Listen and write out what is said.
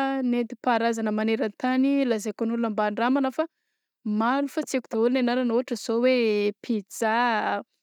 maro nentim-parazana maneran-tany lazaiko an'olona mba andramana fa maro fa tsy aiko daôly ny anaragny ôhatra zao hoe pizza